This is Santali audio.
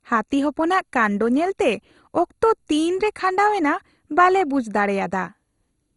ᱦᱟᱹᱛᱤ ᱦᱚᱯᱚᱱᱟᱜ ᱠᱟᱱᱰᱚ ᱧᱮᱞᱛᱮ ᱚᱠᱛᱚ ᱛᱤᱱᱨᱮ ᱠᱷᱟᱸᱰᱟᱣᱮᱱᱟ ᱵᱟᱝᱞᱮ ᱵᱩᱡᱷ ᱫᱟᱲᱮᱭᱟᱫᱟ ᱾